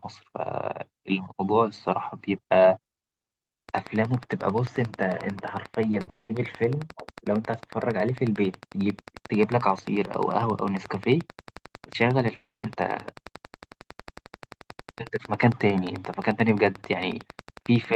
مصر فالموضوع الصراحة بيبقى أفلامه بتبقى بص أنت أنت حرفيا تجيب الفيلم لو أنت هتتفرج عليه في البيت تجيب تجيب لك عصير أو قهوة أو نسكافيه تشغل الفيلم أنت انت في مكان تاني انت في مكان تاني بجد يعني في فيلم